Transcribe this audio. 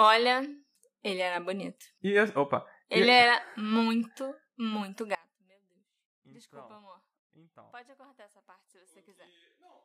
Olha, ele era bonito. E, opa. Ele e... era muito muito gato,